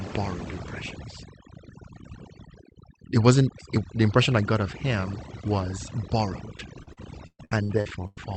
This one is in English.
borrowed impressions. It wasn't it, the impression I got of him was borrowed and therefore